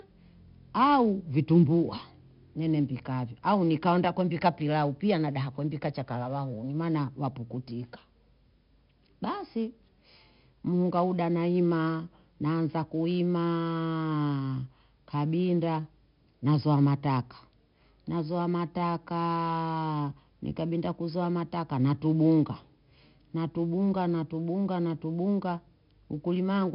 au vitumbua. Nini mbika hivi. Au nikao nda kwenbika pilau pia na daha kwenbika chakalawa huni. Mana wapukutika. Basi, munga huda na ima. Naanza kuimaaaa. Kabinda. Nazo wa mataka. Nazo wa matakaaaa Ni kabinda kuzo wa mataka na tubunga. Na tubunga, na tubunga, na tubunga. Ukulima wangu